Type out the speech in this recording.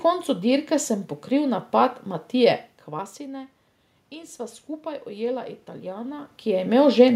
koncu dirke sem pokril napad Matije Kvasine in sva skupaj ujela Italijana, ki je imel že